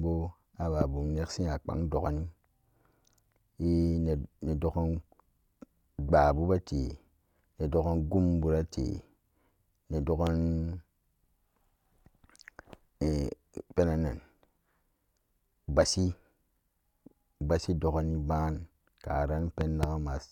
bu awo bunnek shen awo kpaa a bana bo ababun neksin a kpaki dogan ii ne dogan gpabu bete d ne dogan gombu rate nedon gan in pepenanan gwashi bashi doga ban karan penan